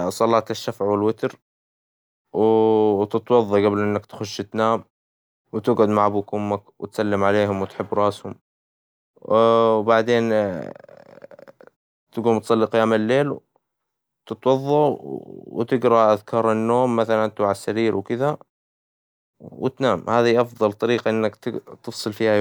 صلاة الشفع والوتر، و تتوظى قبل إنك تخش تنام، وتقعد مع أبوك وأمك وتسلم عليهم وتحب راسهم، وبعدين تقوم تصلي قيام الليل وتتوظى وتقرأ أذكار النوم مثلا وإنت على السرير وكذا، وتنام هذي أفظل طريقة إنك تفصل فيها